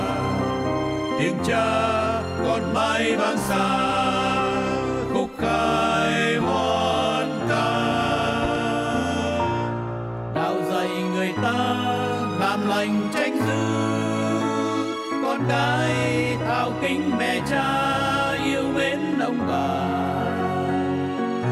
tiếng cha còn mãi vang xa khúc khai hoan ca đạo dạy người ta làm lành tránh dư con cái thao kính mẹ cha yêu mến ông bà